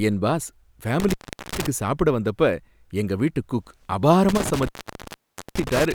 என் boss ஃபேமிலியோட சாப்பிட வந்தப்ப எங்கவீட்டு குக் அபாரமா